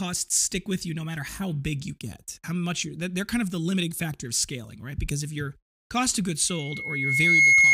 costs stick with you no matter how big you get, how much you they're kind of the limiting factor of scaling, right? Because if you're cost of goods sold or your variable